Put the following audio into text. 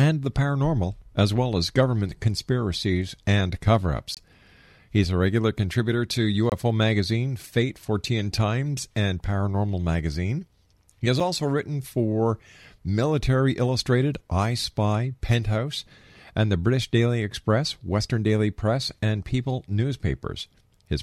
and the paranormal, as well as government conspiracies and cover ups. He's a regular contributor to UFO Magazine, Fate, Fortean Times, and Paranormal Magazine. He has also written for Military Illustrated, Eye Spy, Penthouse, and the British Daily Express, Western Daily Press, and People newspapers. His